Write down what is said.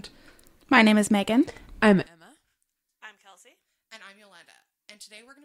My name is Megan. I'm Emma. I'm Kelsey. And I'm Yolanda. And today we're going to